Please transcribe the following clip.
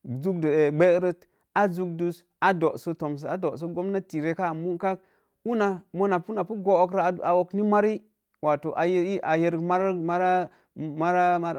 zukdi gberat a zukdus a doosə gomnati reekaa mukak, ilna mona pu na pu goor ə, a og ni marik wato a yer mari,